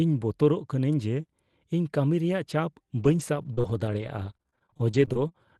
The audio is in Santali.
ᱤᱧ ᱵᱚᱛᱚᱨᱚᱜ ᱠᱟᱹᱱᱟᱹᱧ ᱡᱮ ᱤᱧ ᱠᱟᱹᱢᱤ ᱨᱮᱭᱟᱜ ᱪᱟᱯ ᱵᱟᱹᱧ ᱥᱟᱵ ᱫᱚᱦᱚ ᱫᱟᱲᱮᱭᱟᱜᱼᱟ ᱚᱡᱮ ᱫᱚ